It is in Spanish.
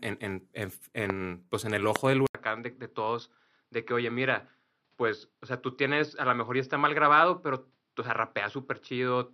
en, en, en pues en el ojo del huracán de, de, todos, de que, oye, mira, pues, o sea, tú tienes, a lo mejor ya está mal grabado, pero, o sea, rapea súper chido,